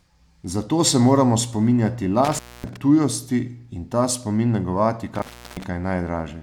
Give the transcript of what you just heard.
Zato se moramo spominjati tujosti in ta spomin negovati nekaj najdražjega.